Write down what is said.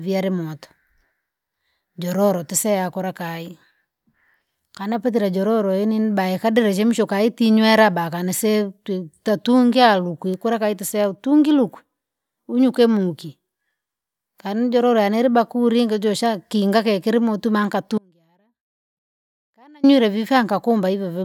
viele moto. Joror tuseya kula kayi, kana upatire jororo inimbai kadri jemshuka jemshuka eti nywera ba kanisevu, tuitatungyalu kwikula kayi tuseya utinguluke, unyuke muki, kanjelola nilibakuri ilingi joshakingage kilimutuma nkatungiala, nywile vifaa nkakumba hivohivo